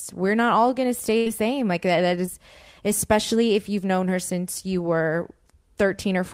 we're not all going to stay the same like that, that is especially if you've known her since you were 13 or